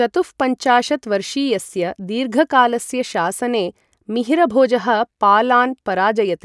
चतुःपञ्चाशत् वर्षीयस्य दीर्घकालस्य शासने, मिहिरभोजः पालान् पराजयते।